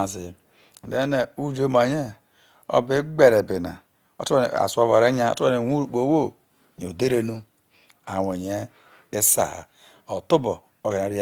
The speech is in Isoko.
nyaze then udi oma ye obe gbere ebe na aso ovo ore nya ote nwane rue urun kpe ogwo yo odhere no a rue ye sa ha otho bo ighene ore reye